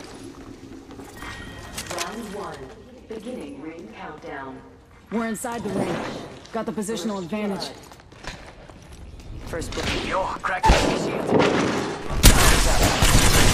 Round one. Beginning ring countdown. We're inside the range. Got the positional advantage. First blood. Yo, crack it.